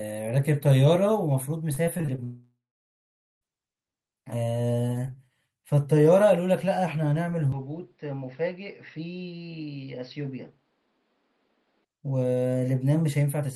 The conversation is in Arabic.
آه، راكب طيارة ومفروض مسافر لبنان آه، فالطيارة قالوا لك لا احنا هنعمل هبوط مفاجئ في اثيوبيا ولبنان مش هينفع